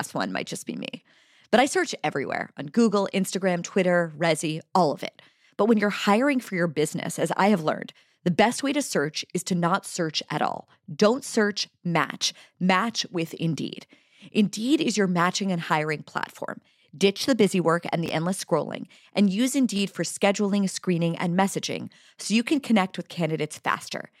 last one might just be me. But I search everywhere on Google, Instagram, Twitter, Resy, all of it. But when you're hiring for your business, as I have learned, the best way to search is to not search at all. Don't search, match. Match with Indeed. Indeed is your matching and hiring platform. Ditch the busy work and the endless scrolling, and use Indeed for scheduling, screening, and messaging so you can connect with candidates faster.